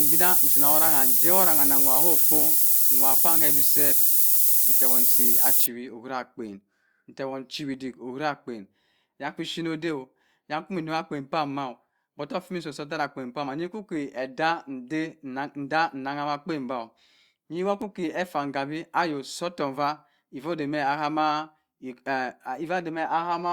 mbina ngehe orangha nne nwa hofon nwa apah ham besep ntewonsi achiwe obira akpen ntewon chewedik uwura akpen na kho koh oshene odey o yakswu muh nrogha akfen pam mah boho otogh fur mun nsi atarah akpen pam mah anyi kwu kwu edah edeh anansha mah akpe bag wmno kuke afah hambeh ayok sotok mva before odey mme ahama.